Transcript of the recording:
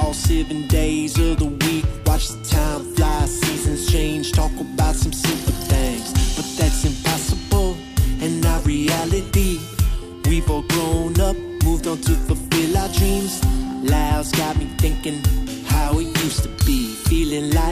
all seven days of the week Watch the time fly, seasons change Talk about some to fulfill our dreams. Laos got me thinking how it used to be, feeling light